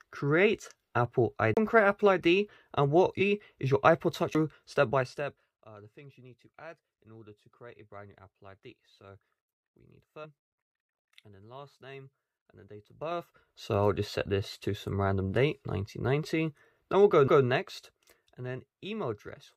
create Apple ID. on create Apple ID and what see is your iPod Touch through step by step uh, the things you need to add in order to create a brand new Apple ID. So we need first name and then last name and then date of birth. So I'll just set this to some random date, 1990. Then we'll go next and then email address.